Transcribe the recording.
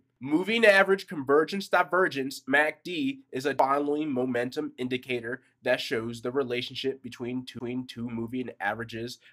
Moving average convergence divergence MACD is a following momentum indicator that shows the relationship between two moving averages